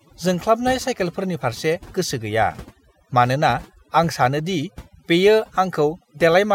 जोंख्लाबनाय साइकेलफोरनि फारसे गोसो गैया, मानोना आं सानो दि बेयो आंखौ देलायमालाय